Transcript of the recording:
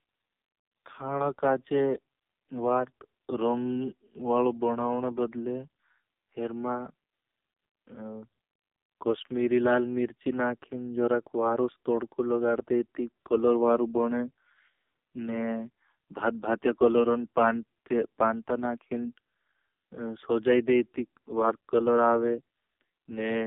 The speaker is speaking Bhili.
खाना काछे वार्थ रंग वाल बनाओने बदले हेर मां कोश्मीरी लाल मिर्ची नाखें जोरक वारू स्थोडकु लगाड़ते इती कोलर वारू बने ने भाद-भादया कोलरों पांटा नाखें सोजाई दे इती वार्थ कोलर आवे ने